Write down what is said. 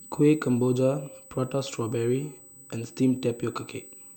Kueh Kemboja Prata Strawberry and Steamed Tapioca Cake